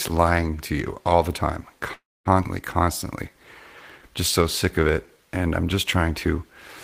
lying to you all the time constantly constantly just so sick of it and i'm just trying to